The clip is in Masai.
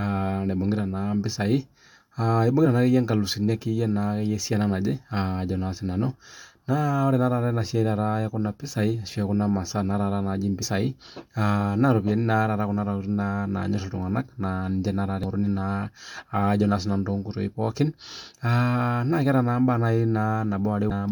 naibungieta mpishai ebung'ita naa akeyie nkalusini kumok akeyie naa ore taata ena siai ekuna masaa najii mpisai naa ntokitin naa taata Kuna nanyorie iltung'ana naa ninye eingoruni too nkoitoi pookin naa ketaa mbaa nabo are